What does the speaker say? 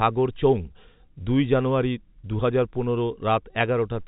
সাগর চৌং, দুই জানুয়ারি, দুহাজার পনেরো, রাত এগারোটা